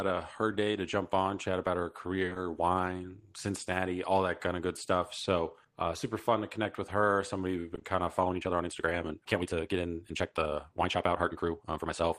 of her day to jump on, chat about her career, wine, Cincinnati, all that kind of good stuff. So, uh, super fun to connect with her. Somebody we've been kind of following each other on Instagram, and can't wait to get in and check the wine shop out, Hart and Cru, um, for myself and see